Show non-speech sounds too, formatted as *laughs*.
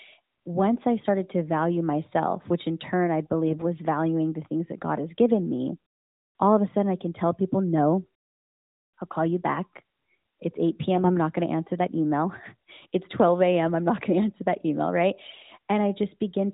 Once I started to value myself, which in turn I believe was valuing the things that God has given me, all of a sudden I can tell people no I'll call you back. It's 8 p.m. I'm not going to answer that email. *laughs* it's 12 a.m. I'm not going *laughs* to answer that email, right? And I just begin